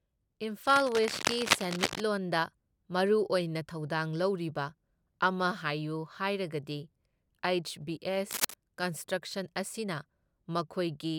ꯏꯝꯐꯥꯜ ꯋꯦꯁꯀꯤ ꯁꯦꯟꯃꯤꯠꯂꯣꯟꯗ ꯃꯔꯨꯑꯣꯏꯅ ꯊꯧꯗꯥꯡ ꯂꯧꯔꯤꯕ ꯑꯃ ꯍꯥꯏꯎ ꯍꯥꯏꯔꯒꯗꯤ ꯍꯩꯆ ꯕꯤ ꯑꯦꯁ ꯀꯟꯁꯇ꯭ꯔꯛꯁꯟ ꯑꯁꯤꯅ ꯃꯈꯣꯏꯒꯤ